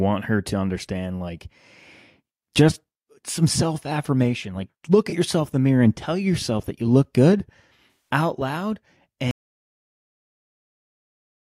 want her to understand like just some self affirmation. Like look at yourself in the mirror and tell yourself that you look good out loud